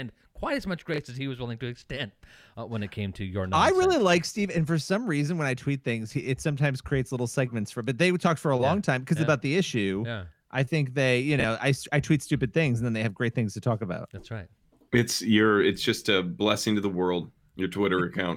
quite as much grace as he was willing to extend uh, when it came to your. Nonsense. I really like Steve, and for some reason, when I tweet things, he, it sometimes creates little segments for. But they talked for a yeah. long time because yeah. about the issue. Yeah. I think they, you know, I I tweet stupid things, and then they have great things to talk about. That's right. It's your. It's just a blessing to the world. Your Twitter account.